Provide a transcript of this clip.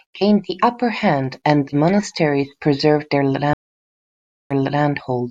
gained the upper hand and the monasteries preserved their landholdings.